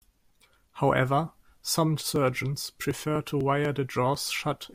However, some surgeons prefer to wire the jaws shut